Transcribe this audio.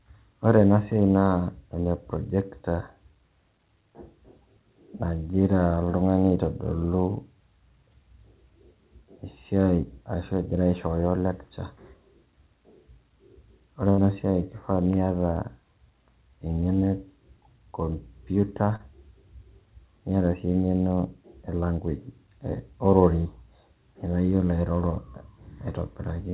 Ore enasiai naa ene projector, nagira oltung'ani aitodolu esiai ashu egira aishooyo lecture. Ore enasiai kifaa niata eng'eno e computer, niata si eng'eno e language ororei. Metaa yiolo airoro aitobiraki